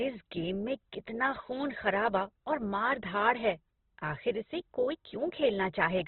इस गेम में कितना ख़ून खराबा और मार धाड़ है। आख़िर इसे कोई क्यों खेलना चाहेगा?